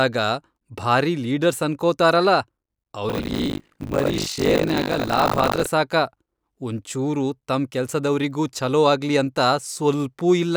ಭಾರೀ ಲೀಡರ್ಸ್ ಅನ್ಕೋತಾರಲಾ ಅವ್ರಿಗಿ ಬರೀ ಷೇರ್ನ್ಯಾಗ ಲಾಭ್ ಆದ್ರ ಸಾಕ, ಒಂಚೂರು ತಮ್ ಕೆಲ್ಸದವ್ರಿಗೂ ಛಲೋ ಆಗ್ಲಿ ಅಂತ ಸ್ಪಲ್ಪೂ ಇಲ್ಲಾ.